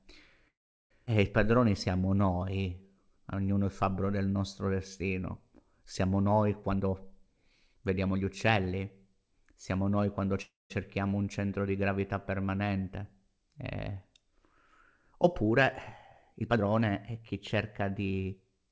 E eh, i padroni siamo noi, ognuno è fabbro del nostro destino. Siamo noi quando vediamo gli uccelli, siamo noi quando cerchiamo un centro di gravità permanente. Eh. Oppure il padrone è chi cerca di